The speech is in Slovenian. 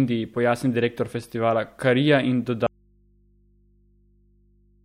Indiji, pojasni direktor festivala karija in doda: